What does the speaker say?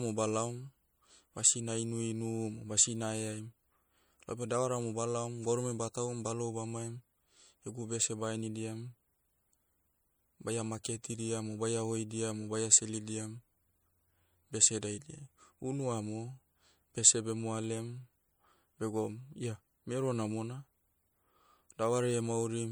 mo balaom, basina inuinum o basina heaim. Laube davara mo balaom gwarume batahum balou bamaim, egu bese bahenidiam. Baia maketidiam o baia hoidiam o baia selidiam, bese daidiai. Unu amo, bese bemoalem, begoum, ia, mero namona. Davarai emaurim,